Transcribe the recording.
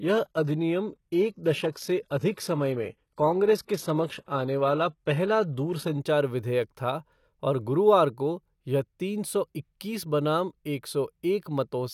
यह अधिनियम एक दशक से अधिक समय में काँग्रेस के समक्ष आने वाला पहला दूरसंचार विधेयक था और गुरुवार को यह तीन सौ इक्कीस बनाम एक सौ एक मतों